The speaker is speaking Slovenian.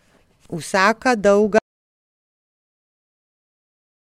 Vsaka dolga